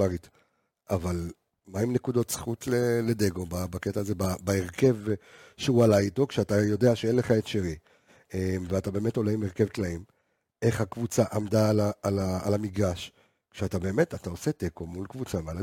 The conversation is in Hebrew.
פופולרית, אבל מה עם נקודות זכות לדגו בקטע הזה, בהרכב שהוא עלה איתו, כשאתה יודע שאין לך את שרי, אמ, ואתה באמת עולה עם הרכב טלאים, איך הקבוצה עמדה על, על, על המגרש, כשאתה באמת, אתה עושה תיקו מול קבוצה מעל